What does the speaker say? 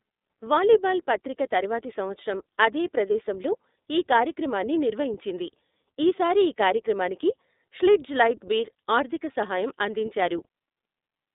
Volleyball పత్రిక తర్వాతి సంవత్సరం అదే ప్రదేశంలో ఈ కార్యక్రమాన్ని నిర్వహించింది, ఈసారి ఈ కార్యక్రమానికి ష్లిట్జ్ లైట్ బీర్ ఆర్ధిక సహాయం అందించారు.